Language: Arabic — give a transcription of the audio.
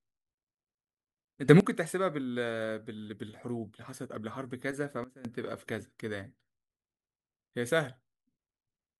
انت ممكن تحسبها بال... بال... بالحروب اللي حصلت قبل حرب كذا فمثلا تبقى في كذا كده يعني هي سهل